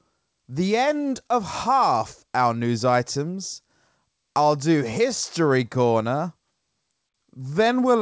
the end of half our news items. I'll do history corner. Then we'll